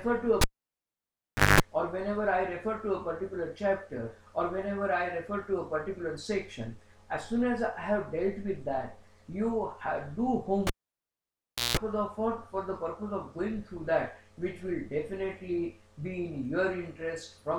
refer to a or whenever I refer to a particular chapter or whenever I refer to a particular section, as soon as I have dealt with that, you do homework purpose of what? For the purpose of going through that, which will definitely be in your interest from